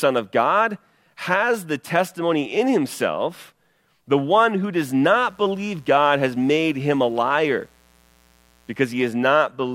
son of God has the testimony in himself. The one who does not believe God has made him a liar because he has not